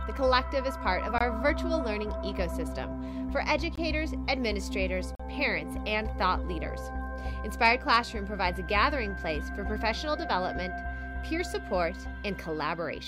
The collective is part of our virtual learning ecosystem for educators, administrators, parents, and thought leaders. Inspired Classroom provides a gathering place for professional development, peer support, and collaboration.